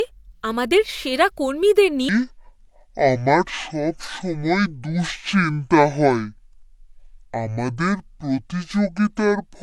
আমাদের সেরা কর্মীদের নিয়ে আমার সবসময় দুশ্চিন্তা হয়। আমাদের প্রতিযোগিতার